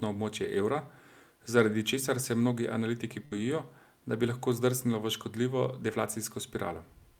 območje evra, zaradi česar se mnogi analitiki bojijo, da bi lahko zdrsnilo v škodljivo deflacijsko spiralo.